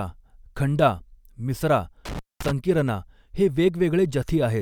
खंडा, मिसरा संकीरना हे वेगवेगळे जथी आहेत.